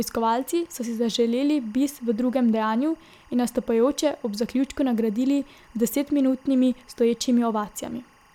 Obiskovalci so si zaželeli bis v drugem dejanju in nastopajoče ob zaključku nagradili z desetminutnimi stoječimi ovacijami.